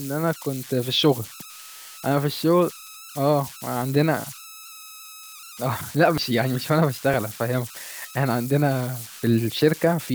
ان انا كنت في الشغل انا في الشغل اه عندنا آه لا مش يعني مش وانا بشتغل افهمك احنا عندنا في الشركة